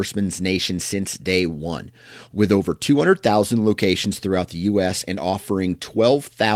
Sportsman's Nation since day one, with over 200,000 locations throughout the U.S. and offering 12,000